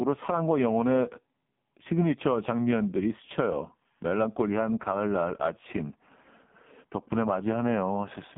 사랑과 영혼의 시그니처 장면들이 스쳐요. 멜랑꼴리한 가을날 아침. 덕분에 맞이하네요. 하셨습니다.